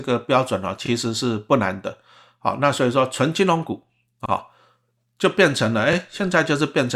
个标准哦，其实是不难的。好，那所以说纯金融股啊，就变成了哎，现在就是变成